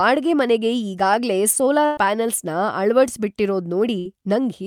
ಬಾಡ್ಗೆ ಮನೆಗೆ ಈಗಾಗ್ಲೇ ಸೋಲಾರ್‌ ಪ್ಯಾನಲ್ಸ್‌ನ ಅಳವಡ್ಸ್‌ಬಿಟಿರೋದ್‌ ನೋಡಿ ನಂಗ್